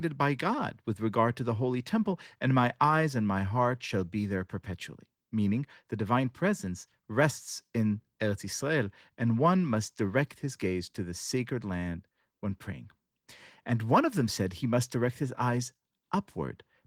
by God with regard to the holy temple, and my eyes and my heart shall be there perpetually. Meaning, the divine presence rests in Eretz Israel, and one must direct his gaze to the sacred land when praying. And one of them said he must direct his eyes upward